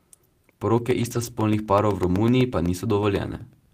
Poroke istospolnih parov v Romuniji pa niso dovoljene.